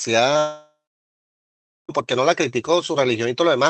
parecía, porque no la critico su religión y todo lo demás,